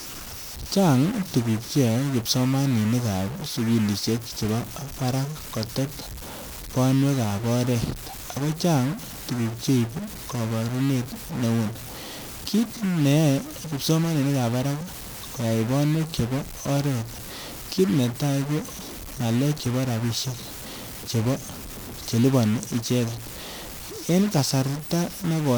Chang tuguk che yoe kipsomaninikab sugulisiek chebo barak kotet banwekab oret ago chang tuguk cheibu kabarunet neuni. Kit neyoe kipsomaninikab barak koyai banwek chebo oret, kit netai ko ngalek chebo rapisiek chebo che libani icheget. En kasarta negoi